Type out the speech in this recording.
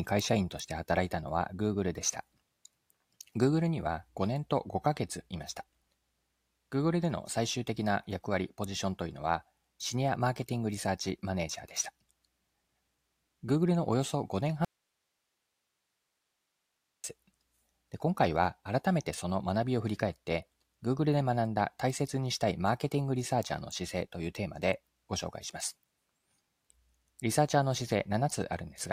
会社員として働いたのは Google でした。Google には5年と5ヶ月いました。Google での最終的な役割、ポジションというのは、シニアマーケティングリサーチマネージャーでした。Google のおよそ5年半す。で今回は改めてその学びを振り返って、Google で学んだ大切にしたいマーケティングリサーチャーの姿勢というテーマでご紹介します。リサーチャーの姿勢7つあるんです